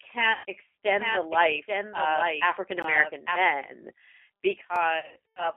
can't extend the life of african american men because of